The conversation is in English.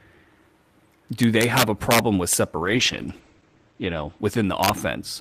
Do they have a problem with separation, you know, within the offense?